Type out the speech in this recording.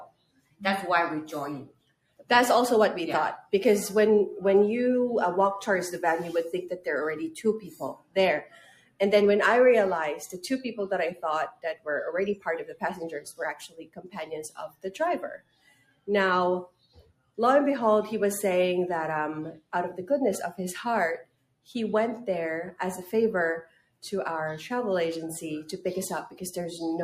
That's why we joined. That's also what we yeah. thought because when when you uh, walk towards the van, you would think that there are already two people there. And then when I realized the two people that I thought that were already part of the passengers were actually companions of the driver. Now, lo and behold, he was saying that um, out of the goodness of his heart, he went there as a favor to our travel agency to pick us up because there's no